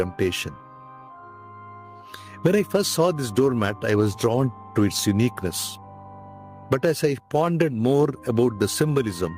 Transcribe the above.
temptation. When I first saw this doormat, I was drawn to its uniqueness. But as I pondered more about the symbolism,